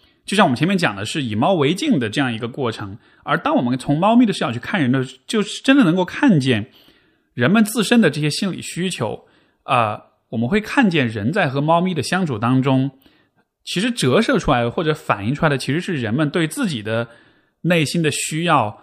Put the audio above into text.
就像我们前面讲的是以猫为镜的这样一个过程。而当我们从猫咪的视角去看人的，就是真的能够看见人们自身的这些心理需求啊。我们会看见人在和猫咪的相处当中。其实折射出来的或者反映出来的，其实是人们对自己的内心的需要，